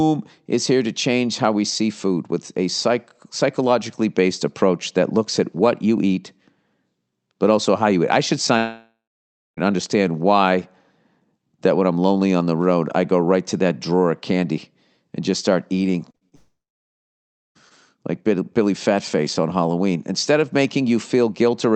Noom is here to change how we see food with a psych- psychologically based approach that looks at what you eat but also how you I should sign understand why that when I'm lonely on the road, I go right to that drawer of candy and just start eating, like Billy Fatface on Halloween. Instead of making you feel guilt or